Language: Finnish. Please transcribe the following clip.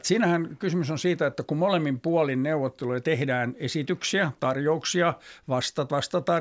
Et siinähän kysymys on siitä, että kun molemmin puolin neuvotteluja tehdään esityksiä, tarjouksia, vasta,